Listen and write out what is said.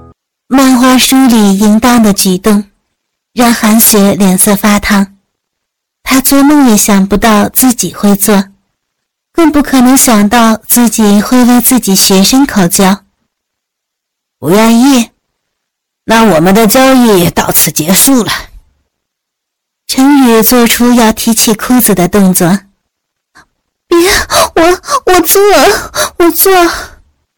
漫画书里淫荡的举动，让韩雪脸色发烫。她做梦也想不到自己会做，更不可能想到自己会为自己学生口交。不愿意？那我们的交易到此结束了。陈宇做出要提起裤子的动作。别，我我做，我做。